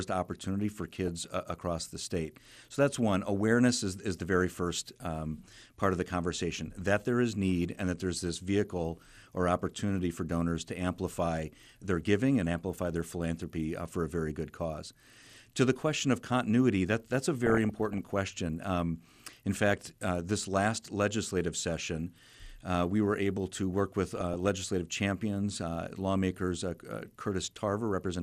to opportunity for kids uh, across the state. So that's one. Awareness is, is the very first um, part of the conversation that there is need and that there's this vehicle or opportunity for donors to amplify their giving and amplify their philanthropy uh, for a very good cause. To the question of continuity, that, that's a very important question. Um, in fact, uh, this last legislative session, uh, we were able to work with uh, legislative champions, uh, lawmakers uh, uh, Curtis Tarver, Representative